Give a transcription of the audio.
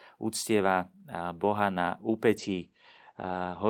uctieva Boha na úpetí